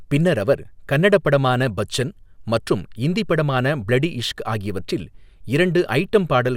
பின்னர் அவர் கன்னட படமான பச்சன் மற்றும் இந்தி படமான ப்ளடி இஷ்க் ஆகியவற்றில் இரண்டு ஐட்டம்